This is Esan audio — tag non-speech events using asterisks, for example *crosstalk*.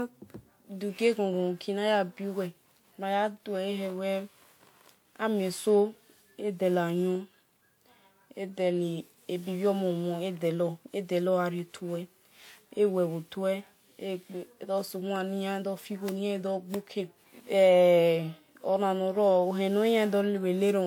dugie-ghon-ghon bhu kina-ya-biuwel ebaya duehe amie so edela yon edeli-ebi bhiomon won wdelor ghari otue ewel bhotue. edosu- huan nian edofi- gho nian edogboke e *hesitation* ona nor ror. ohen norghian bhe dor neromhon